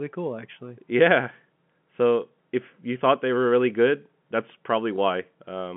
cool, actually. Yeah. So if you thought they were really good, that's probably why. Um,